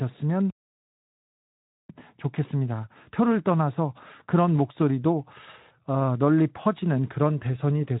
내주셨으면 좋겠습니다. 표를 떠나서 그런 목소리도 어, 널리 퍼지는 그런 대선이